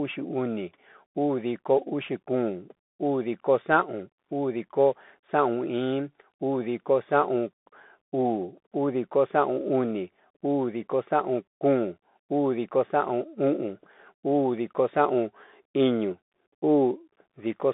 uxi oni, udiko uxi kom, udiko xaon, dudiko xaun iin, udiko xaun uu, udiko xaun oni, udiko xaon kom, udiko xaon o'on, udiko xaon iño, udiko